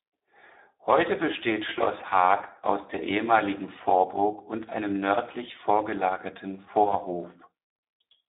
Heute besteht Schloss Haag aus der ehemaligen Vorburg und einem nördlich vorgelagerten "Vorhof".